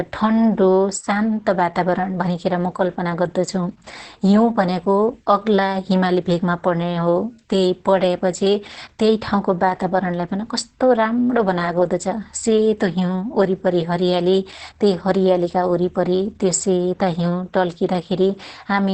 ठन्डो शान्त वातावरण भनिखेर मु कल्पना गद्दो छु । हिँउ भन्याको अग्ला हिमाली भेगमा पण्न्या हो । त्यै पण्यापछि त्यै ठाँउको वातावरणलाई पन कस्तो राम्णो बनायाको हुदो छ । सेतो हिँउ वरिपरी हरीयाली त्यै हरीयालीका वरीपरी त्यो सेता हिँउ टल्कीदाखेरी हामी